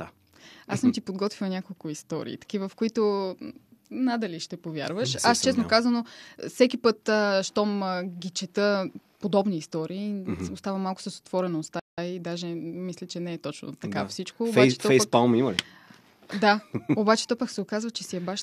Аз съм ти подготвила няколко истории, такива, в които надали ще повярваш. Аз, честно казано, всеки път, щом ги чета, подобни истории. Mm-hmm. Остава малко с отворена уста и даже мисля, че не е точно така да. всичко. Фейспалм има ли? Да, обаче то пък се оказва, че си е баш